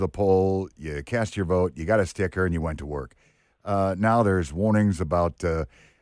the poll, you cast your vote, you got a sticker, and you went to work. Uh, now there's warnings about uh,